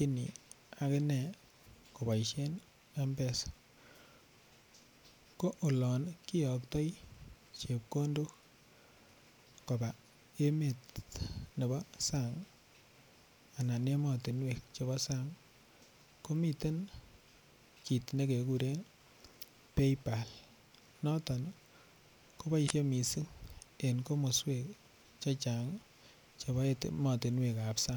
akine koboishen mpesa ko olon kiyoktoi chepkondok koba emet nebo sang anan emotunwek chebo sang komiten kiit nekekuren PayPal noton koboishe mising eng komoswek che chang chebo emotunwek ap sang.